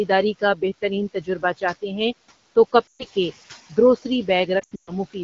خریداری کا بہترین تجربہ چاہتے ہیں تو کپڑے کے گروسری بیگ رکھنا مفید